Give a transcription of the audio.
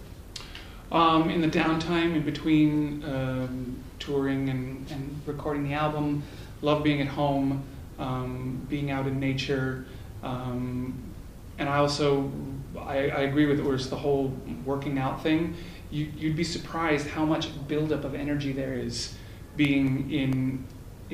Um, in the downtime in between um, touring and, and, recording the album, love being at home, um, being out in nature, um, and I also I, I agree with Urs the whole working out thing. You, you'd be surprised how much buildup of energy there is being in